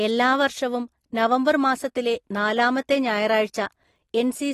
എല്ലാ വര്‍ഷവും നവംബര്‍ മാസത്തിലെ നാലാമത്തെ ഞായറായഴ്ച എന്‍.സി.സി.